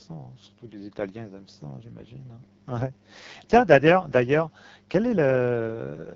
ça. hein. Surtout les Italiens, ils aiment ça, hein, j'imagine. hein. Ouais. Tiens, d'ailleurs, d'ailleurs, quel est le...